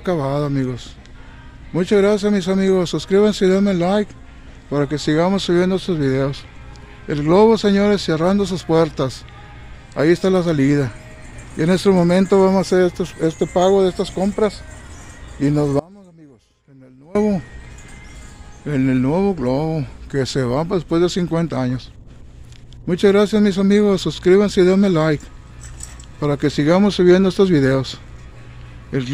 acabado, amigos. Muchas gracias mis amigos, suscríbanse y denme like para que sigamos subiendo sus videos. El globo, señores, cerrando sus puertas. Ahí está la salida. Y en este momento vamos a hacer este, este pago de estas compras. Y nos nuevo, en el nuevo globo que se va después de 50 años. Muchas gracias, mis amigos. Suscríbanse y denme like para que sigamos subiendo estos videos. El